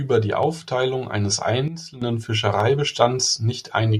über die Aufteilung eines einzelnen Fischereibestands nicht einig